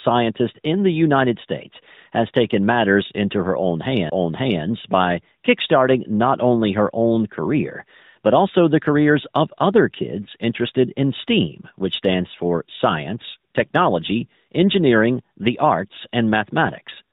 scientist in the United States, has taken matters into her own hands by kickstarting not only her own career, but also the careers of other kids interested in STEAM, which stands for science, technology, engineering, the arts, and mathematics.